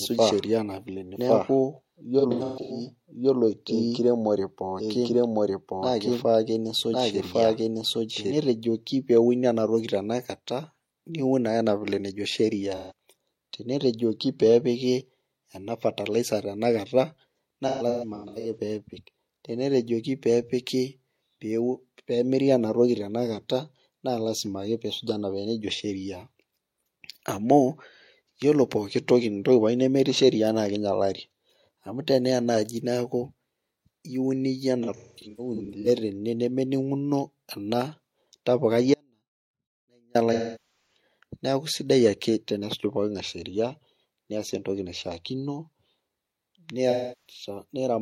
piisuj Sheria vile nifaa, neeku iyiolo itii enkiremore pookin, naa kifaa ake nisuj Sheria, tenetejoki peeuni ena toki tenakata niun naa enaa vile nejo sheria. tenetejoki peepiki ena fertilizer tenakata naa lasima naake peepiki, tenetejoki peepiki, peemiri ena toki tenakata, naa lasima ake pee isuj anaa enajo sheria. amu iyiolo pooki toki ,entoki pooki nemetii sheria naa king'ialari. amu tenaa naaji neeku iun iyie ena toki neuni ele tene nemeninguno ena tapukai ingialakinono. neekj sidai ake tensuj pooki ng'ae sheria, neesie entoki naishaakino. niramat